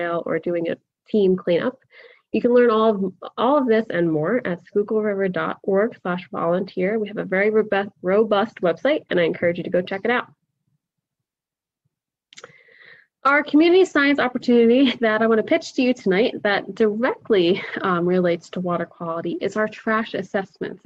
trail or doing a team cleanup. You can learn all of, all of this and more at schuylkillriver.org slash volunteer. We have a very robust website and I encourage you to go check it out. Our community science opportunity that I want to pitch to you tonight that directly um, relates to water quality is our trash assessments.